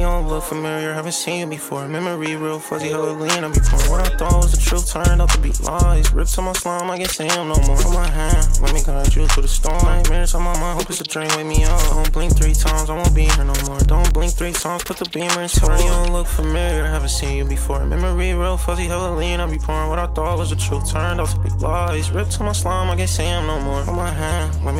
don't look familiar, haven't seen you before. Memory real fuzzy, hella lean, I'm before. What I thought was the truth turned out to be lies. Ripped to my slime, I can't see him no more. On my hand, let me call you through the storm. Nightmares on my mind, hope it's a dream, wake me up. Don't blink three times, I won't be here no more. Don't blink three times, put the beamer in store. You don't look familiar, I haven't seen you before. Memory real fuzzy, hella lean, I be pouring what I thought was the truth. Turned out to be lies. Ripped to my slime, I can't see him no more. On my hand, let me